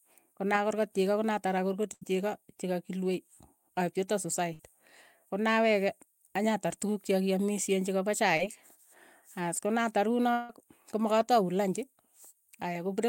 konakorkot cheko konatar akorkoti cheko chakakilue, aip chetok sosayat, konaweke, anyar tukuk chekakiamishen chekapa chaik,, as konatar kunotok, komakatau lanchi, aya ko